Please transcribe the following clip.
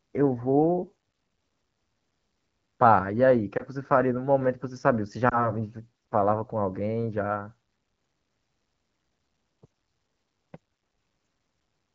eu vou, pá, e aí, o que que você faria no momento que você sabia? Você já falava com alguém, já,